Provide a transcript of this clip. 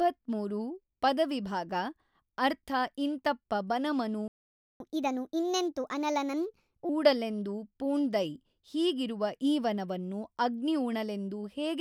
೮೩ ಪದವಿಭಾಗ ಅರ್ಥ ಇಂತಪ್ಪ ಬನಮನು ಇದನು ಇನ್ನೆಂತು ಅನಲನನ್ ಊಡಲೆಂದು ಪೂಣ್ದಯ್ ಹೀಗಿರುವ ಈ ವನವನ್ನು ಅಗ್ನಿ ಉಣಲೆಂದು ಹೇಗೆ